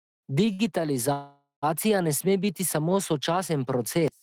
Digitalizacija ne sme biti samo sočasen proces.